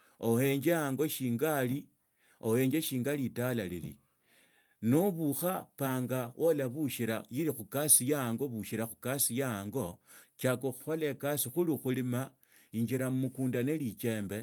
oenje ango shinga ali oenye shinga litala lili nobukha panga olabushira ni khukasi ya ango bushira khukasi ya ango chiaka khukola chatsi khuli khulima injila mmukunda naluemba,